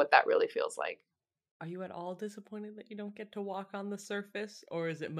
what that really feels like. Are you at all disappointed that you don't get to walk on the surface or is it